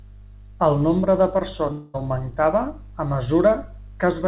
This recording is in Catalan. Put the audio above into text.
El nombre de persones augmentava a mesura que es